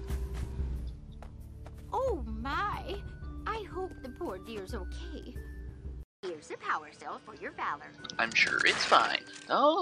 Oh my! I hope the poor dear's okay. Here's a power cell for your valor. I'm sure it's fine. Oh,